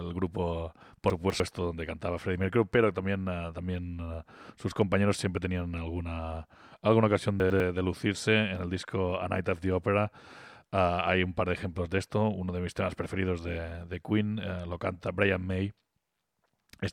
grupo, por supuesto, donde cantaba Freddie Mercury, pero también, también sus compañeros siempre tenían alguna, alguna ocasión de, de lucirse en el disco A Night of the Opera. Ah, hay un par de ejemplos de esto. Uno de mis temas preferidos de, Queen eh, lo canta Brian May. Este